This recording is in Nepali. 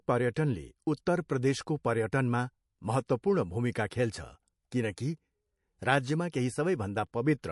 पर्यटनले उत्तर प्रदेशको पर्यटनमा महत्त्वपूर्ण भूमिका खेल्छ किनकि राज्यमा केही सबैभन्दा पवित्र